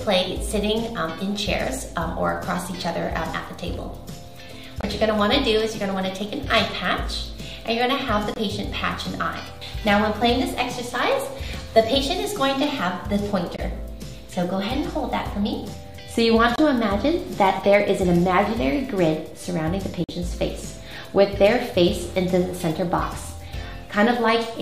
play sitting um, in chairs um, or across each other um, at the table. What you're gonna wanna do is you're gonna wanna take an eye patch and you're gonna have the patient patch an eye. Now when playing this exercise, the patient is going to have the pointer. So go ahead and hold that for me. So you want to imagine that there is an imaginary grid surrounding the patient's face with their face into the center box, kind of like